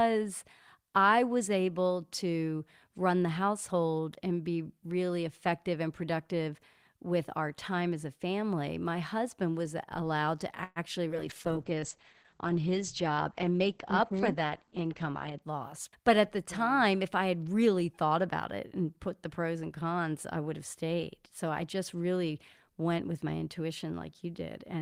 because I was able to run the household and be really effective and productive with our time as a family. My husband was allowed to actually really focus on his job and make up mm-hmm. for that income I had lost. But at the time, if I had really thought about it and put the pros and cons, I would have stayed. So I just really went with my intuition like you did. And